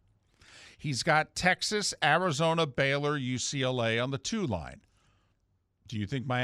He's got Texas, Arizona, Baylor, UCLA on the two line. Do you think